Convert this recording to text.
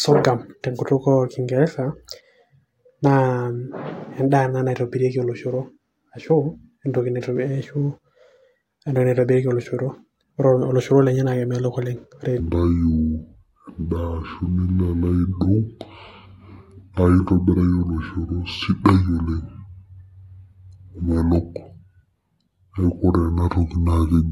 soghum tenkutuk orkingeresa naa endaa ena naitobirieki oloshoro arashu, entoki naitobirieki oloshoro na ore oloshoro lenye na kemelok oleng peintayi endaa arashu pilo aidong na keitobir oloshoro sidai oleng omelok, neaku ore enatoki nakeji